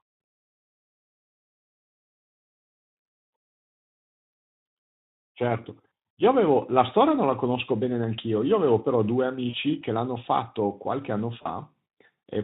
certo. Io avevo... La storia non la conosco bene neanch'io, io avevo però due amici che l'hanno fatto qualche anno fa, e